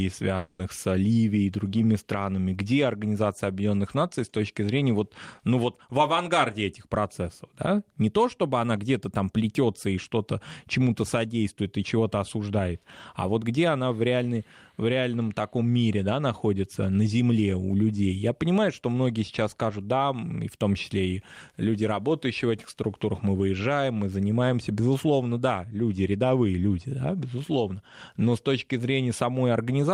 связанных с Ливией и другими странами, где Организация Объединенных Наций с точки зрения вот, ну вот в авангарде этих процессов, да, не то чтобы она где-то там плетется и что-то чему-то содействует и чего-то осуждает, а вот где она в реальной в реальном таком мире, да, находится на земле у людей. Я понимаю, что многие сейчас скажут, да, и в том числе и люди, работающие в этих структурах, мы выезжаем, мы занимаемся, безусловно, да, люди, рядовые люди, да, безусловно. Но с точки зрения самой организации